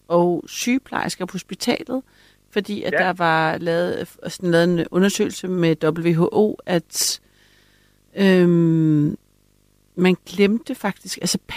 og sygeplejersker på hospitalet, fordi at ja. der var lavet, øh, sådan lavet en undersøgelse med WHO, at øhm, man glemte faktisk, altså